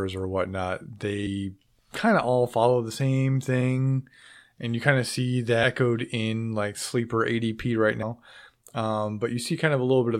or whatnot. They kind of all follow the same thing and you kind of see that echoed in like sleeper ADP right now. Um, but you see kind of a little bit of